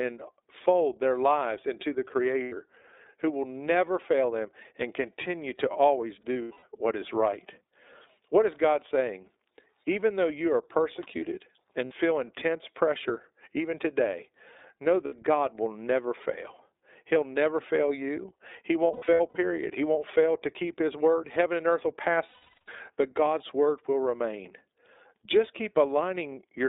enfold their lives into the Creator, who will never fail them and continue to always do what is right. What is God saying? Even though you are persecuted and feel intense pressure, even today, know that God will never fail. He'll never fail you. He won't fail, period. He won't fail to keep His word. Heaven and earth will pass but God's word will remain. Just keep aligning